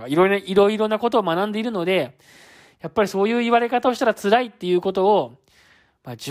いろいろ、いろいろなことを学んでいるので、やっぱりそういう言われ方をしたら辛いっていうことを、まあ、自